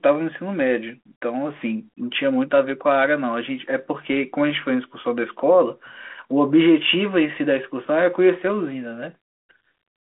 estava no ensino médio. Então, assim, não tinha muito a ver com a área, não. A gente, é porque, quando a gente foi na excursão da escola, o objetivo em si da excursão era conhecer a usina, né?